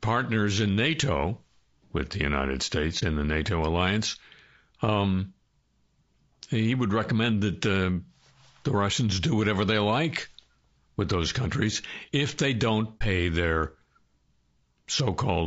partners in NATO, with the United States in the NATO alliance, um, he would recommend that uh, the Russians do whatever they like with those countries if they don't pay their so called